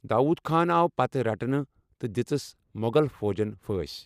داؤد خان آو پتہٕ رٔٹنہٕ تہٕ دِژس مغل فوجن پھٲنٛسۍ۔